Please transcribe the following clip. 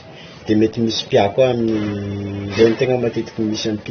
de mety pià koa amin'ny zay no tegna matetiky misy amy